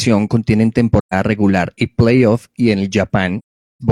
contienen temporada regular y playoff y el Japan Bowl.